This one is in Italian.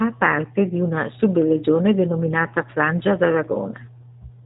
Fa parte di una subregione denominata Frangia d'Aragona.